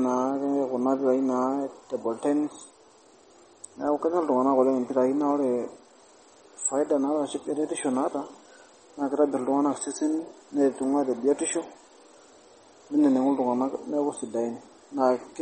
naake kuna pirai naa table tenis neeku kenyorr iltung'anak oleng impirai naa ore faida naata ashu eretisho naata nmaa kitobirr iltung'anak iseseni neretu naa tebiotisho neneng'u iltung'anak neeku sidain naa